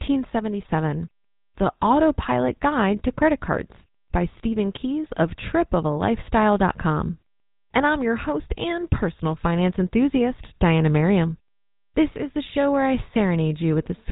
1477 The Autopilot Guide to Credit Cards by Stephen Keys of tripofalifestyle.com. And I'm your host and personal finance enthusiast, Diania Merriam. This is the show where I serenade you with the